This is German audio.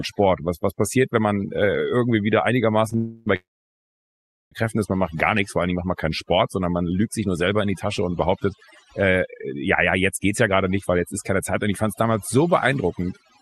Sport. Was, was passiert, wenn man äh, irgendwie wieder einigermaßen bei Kräften ist? Man macht gar nichts, vor allen Dingen macht man keinen Sport, sondern man lügt sich nur selber in die Tasche und behauptet, äh, ja, ja, jetzt geht's ja gerade nicht, weil jetzt ist keine Zeit. Und ich fand's damals so beeindruckend,